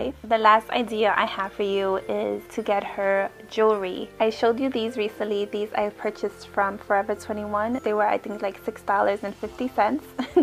The last idea I have for you is to get her jewelry. I showed you these recently. These I purchased from Forever 21. They were, I think, like $6.50.